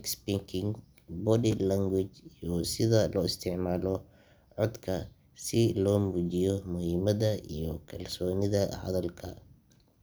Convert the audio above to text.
speaking, body language, iyo sida loo isticmaalo codka si loo muujiyo muhiimadda iyo kalsoonida hadalka.